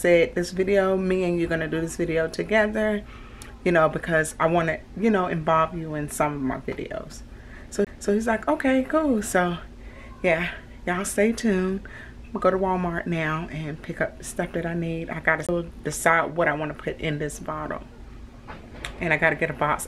said, this video, me and you gonna do this video together, you know, because I wanna, you know, involve you in some of my videos. So he's like, okay, cool. So yeah, y'all stay tuned go to Walmart now and pick up stuff that I need. I gotta still decide what I wanna put in this bottle. And I gotta get a box.